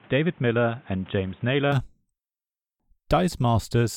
David Miller and James Naylor. Dice Masters